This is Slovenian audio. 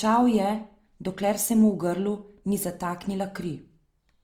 Ječal je, dokler se mu v grlu ni zataknila kri.